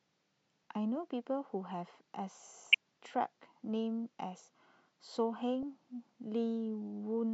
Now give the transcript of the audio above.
I know people who have as track name as So Heng Lee Wung